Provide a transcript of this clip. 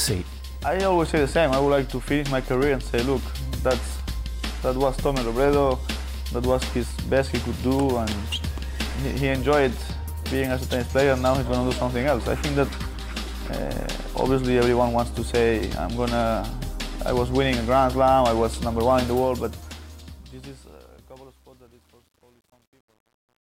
legacy. I always say the same. I would like to finish my career and say, look, that's that was Tommy Robredo. That was his best he could do, and he, he enjoyed being as a tennis player. Now he's gonna do something else. I think that uh, obviously everyone wants to say, I'm gonna. I was winning a Grand Slam. I was number one in the world, but this is a couple of spots that is for only some people, no? So